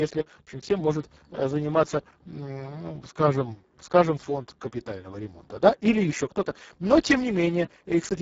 если, в общем, всем может э, заниматься, э, скажем, скажем, фонд капитального ремонта, да, или еще кто-то. Но, тем не менее, и, кстати,